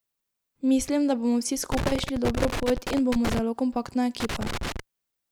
Mislim, da bomo vsi skupaj šli dobro pot in bomo zelo kompaktna ekipa.